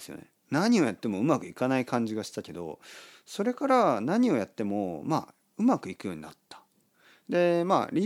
すよね。何をやってもうまくいかない感じがしたけどそれから何をやってもまあうまくいくようになった。でまあ理